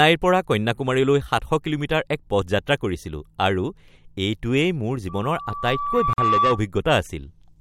পৰা কন্যাকুমাৰীলৈ ৭০০ কিলোমিটাৰৰ এক পথ যাত্ৰা কৰিছিলো আৰু এইটোৱেই মোৰ জীৱনৰ আটাইতকৈ ভাললগা অভিজ্ঞতা আছিল।